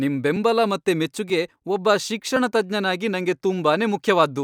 ನಿಮ್ ಬೆಂಬಲ ಮತ್ತೆ ಮೆಚ್ಚುಗೆ ಒಬ್ಬ ಶಿಕ್ಷಣತಜ್ಞನಾಗಿ ನಂಗೆ ತುಂಬಾನೇ ಮುಖ್ಯವಾದ್ದು.